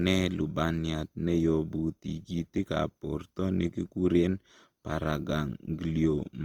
nee lupaniat neyobu tikitikab borto nekikuren paragangliomas